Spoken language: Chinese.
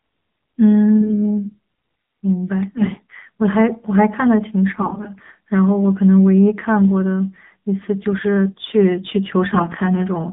嗯明白，哎，我还我还看的挺少的，然后我可能唯一看过的一次就是去去球场看那种